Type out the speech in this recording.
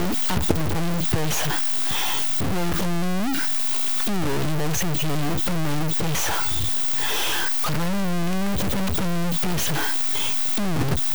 app nebo M-Pesa. Yeit anyun iwe ole kakisir kele lipa na M-Pesa. Korong anyun en yoto yebo lipa na mpesa iwe